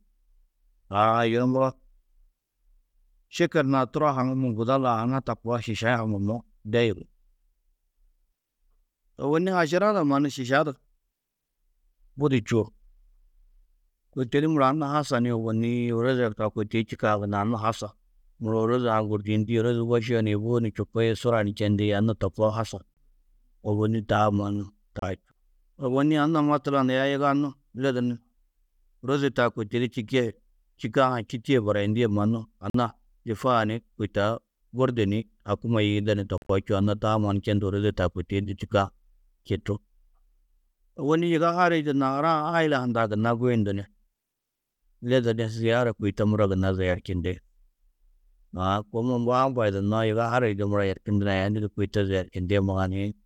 Aã yunu muro, šekel hunã turo haŋumo guda lau huna to koa šiša haŋumo de yugó. Ôwonni haširada mannu šiša du budi čûo. Kôi to di muro anna hasa ni ôwonni ôroze taa kôi to di čîkã gunna anna hasa, muro ôroze-ã ha gôrdiyindi. Ôrozi wošio ni êboo ni čupi, sura ni čendi, anna to koa hasa. Ôwonni taa mannu taa. Ôwonni anna matlan, aya yigannu lidu ni ôroze taa kôi to di čîka yê, čîkã ha čitîe barayindîe mannu, anna difaa ni kôi taa gôrde ni hakumma yigiida ni to koa čûo. Anna taa mannu čendu ôroze taa kôi to di čîkã čitú. Ôwonni yiga harij du nahara-ã aila hundã gunna guyundu ni lidu ni ziyara kôi to muro gunna ziyerčindi. Aã kômma mbo amba yidannoó yiga harij du muro yerčundu ni aya lidu kôi to zerčindĩ muganiĩn?